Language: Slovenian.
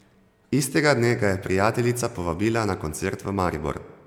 Istega dne ga je prijateljica povabila na koncert v Maribor.